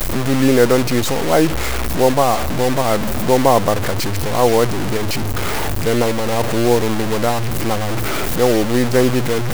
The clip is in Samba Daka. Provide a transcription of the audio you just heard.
duli nedon teso wai goonba-gooonba, goonba barkate to awoo dim geenti geen nagma-nan aku woro lumodaan nagan menwobu ejangi pen